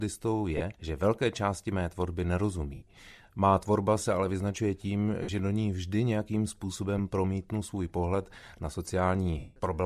je, že velké části mé tvorby nerozumí. Má tvorba se ale vyznačuje tím, že do ní vždy nějakým způsobem promítnu svůj pohled na sociální